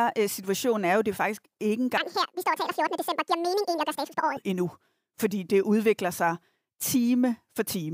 øh, situationen, er jo, det er faktisk ikke engang her, vi står og taler 14. december, giver mening egentlig at gøre status på året endnu. Fordi det udvikler sig time for time.